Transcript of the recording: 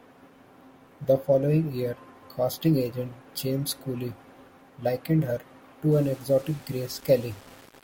The following year, casting agent James Scully likened her to "an exotic Grace Kelly".